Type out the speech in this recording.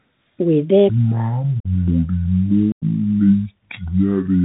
Gwĩthema mũrimũ nĩ ikinya